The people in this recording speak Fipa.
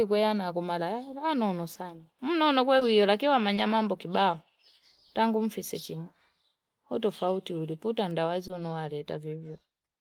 kwe yana kumala maeneano no sana mnono kwewiye lakini wamanya mambo kibao tangu mfisitimukupo tofauti uli utandawazi unawaleta vivo.